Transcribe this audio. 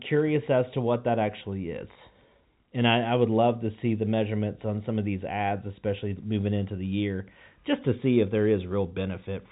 curious as to what that actually is. And I, I, would love to see the measurements on some of these ads, especially moving into the year, just to see if there is real benefit